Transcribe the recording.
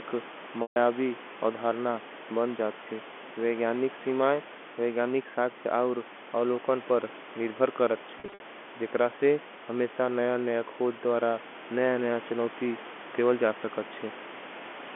एक मयाभी अधारना बन जात छे व्याणिक सीमाय व्याणिक साक्ष और अलोकन। पर निर्भर करत छे जेकरासे हमेसा नया नया खोज। दोरा नया नया चनोती देवल जा सकत छे।